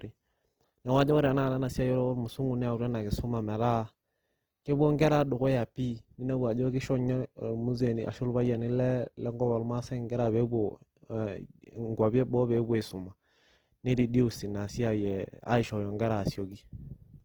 Niaku kajo ore tenakata enasiai ormusungu neautua enakisuma metaa kepuo nkera dukuya pi , ninepu ajo kisho nye irmuzeeni ashu irpayiani le lenkop ormaasae nkera peepuo nkwapi eboo pepuo aisuma, nireduce inasiai e aishooyo nkera asioki